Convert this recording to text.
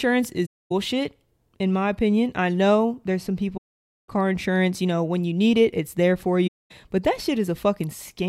insurance is bullshit in my opinion. I know there's some people car insurance. You know, when you need it, it's there for you. But that shit is a fucking scam,